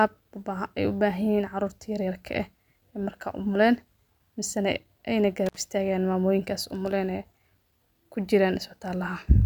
ey u bahaan yahiin caruurta yaryarka ah ee marka umuulen mise ey garab istageen maamooyinka umuleen ee kujiraan cisbitaalaha.